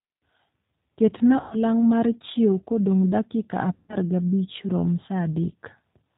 Ketnaa olang' mar chiew kodong dakika ga bich rom saa adek